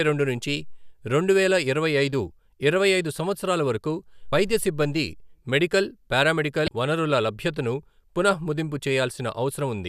రెండు నుంచి రెండువేల ఇరవై ఐదు, ఇరవై ఐదు సంవత్సరాల వరకు వైద్య సిబ్బంది మెడికల్, పారామెడికల్, వనరుల లభ్యతను పునః మదింపు చేయాల్సిన అవసరం ఉంది.